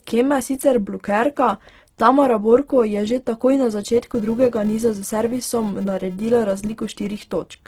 Keme, sicer blokerka, Tamara Borko, je že takoj na začetku drugega niza s servisom naredila razliko štirih točk.